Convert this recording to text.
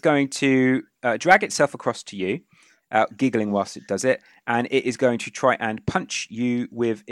going to uh, drag itself across to you out giggling whilst it does it, and it is going to try and punch you with